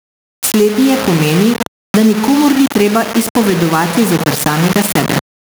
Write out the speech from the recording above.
Slednje pomeni, da nikomur ni treba izpovedovati zoper samega sebe.